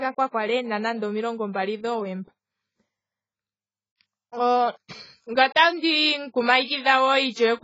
ka kwali ena nande omilongo mbali dhi wemupa, ngaye otandi mukumagidha wo itshewe